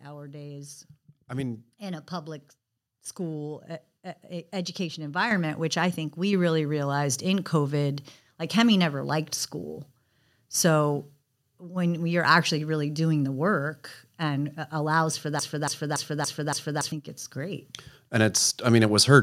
hour days. I mean, in a public school education environment, which I think we really realized in COVID. Like Hemi never liked school, so when you're actually really doing the work and uh, allows for that think it's great. And it's, I mean, it was her